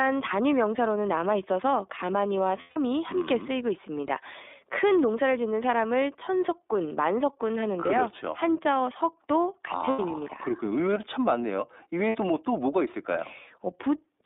단위 명사로는 남아 있어서 가마니와 섬이 함께 음. 쓰이고 있습니다. 큰 농사를 짓는 사람을 천석군, 만석군 하는데요. 그렇죠. 한자어 석도 같은 의미입니다. 그렇군요. 의외로 참 많네요. 이외에도 뭐 또 뭐가 있을까요? 어, 붓